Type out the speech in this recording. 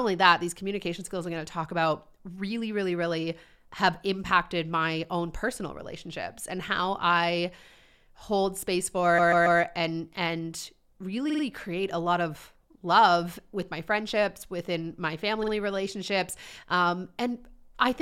only that these communication skills i'm going to talk about really really really have impacted my own personal relationships and how i hold space for and and really create a lot of love with my friendships, within my family relationships. Um, and I